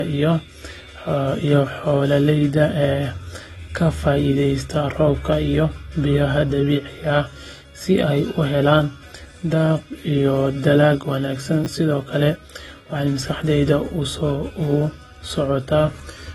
iyo xoolaleyda ka faa’iideysta roobka iyo biyaha dabiiciga ah si ay u helaan daaq iyo dalag wanaagsan sidoo kale waxay maskaxdayda u socotaa